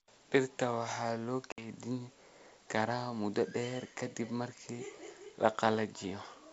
Digirta waxaa lagu keydin karaa muddo dheer ka dib markii la qallajiyo.